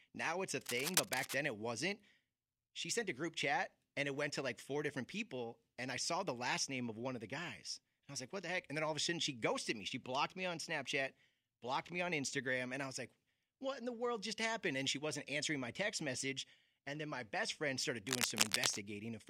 Now it's a thing, but back then it wasn't. She sent a group chat, and it went to like four different people, and I saw the last name of one of the guys. And I was like, what the heck? And then all of a sudden she ghosted me. She blocked me on Snapchat, blocked me on Instagram, and I was like, what in the world just happened? And she wasn't answering my text message. And then my best friend started doing some investigating and